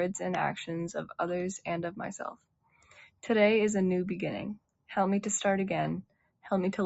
and actions of others and of myself. Today is a new beginning. Help me to start again. Help me to